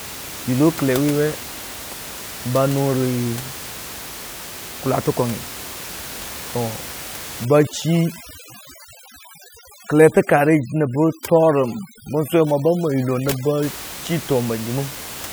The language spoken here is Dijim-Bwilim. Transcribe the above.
bəngkə kəlle we ba nʊ rə kʊlatəkong ngi, ba chii kəlletə ka rə bə torəm bən sʊwe mo nəb bə to hanjiməng.